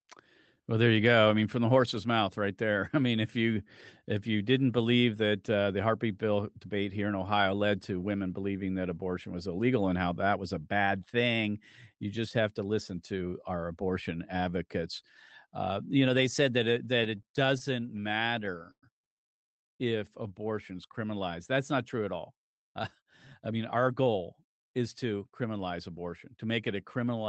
Well, there you go. I mean, from the horse's mouth, right there. I mean, if you if you didn't believe that uh, the heartbeat bill debate here in Ohio led to women believing that abortion was illegal and how that was a bad thing, you just have to listen to our abortion advocates. Uh, you know, they said that it, that it doesn't matter if abortion's criminalized. That's not true at all. Uh, I mean, our goal is to criminalize abortion, to make it a criminal